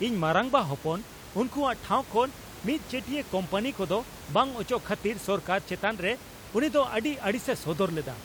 ᱤᱧ ᱢᱟᱨᱟᱝᱵᱟ ᱦᱚᱯᱚᱱ ᱩᱱᱠᱩᱣᱟᱜ ᱴᱷᱟᱶ ᱠᱷᱚᱱ ᱢᱤᱫᱪᱮᱴᱤᱭᱟ ᱠᱳᱢᱯᱟᱱᱤ ᱠᱚᱫᱚ ᱵᱟᱝ ᱚᱪᱚᱜ ᱠᱷᱟᱹᱛᱤᱨ ᱥᱚᱨᱠᱟᱨ ᱪᱮᱛᱟᱱᱨᱮ ᱩᱱᱤᱫᱚ ᱟᱹᱰᱤ ᱟᱹᱲᱤᱥᱮ ᱥᱚᱫᱚᱨ ᱞᱮᱫᱟ ᱾